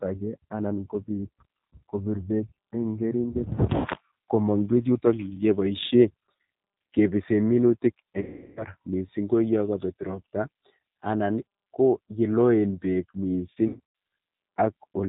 age anan kobiit kopir beek eng' keringet komong bechutochu keboisie kepisee minutik Missing ko yakabet ropta, anan ko yeloen beek missing ak ole